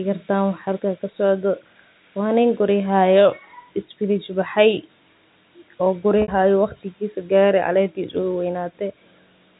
kartaa waxa halkan kasocdo waa nin guri haayo qudaar